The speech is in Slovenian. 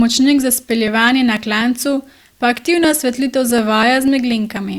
pomočnik za speljevanje na klancu, pa aktivna osvetlitev zavoja z meglenkami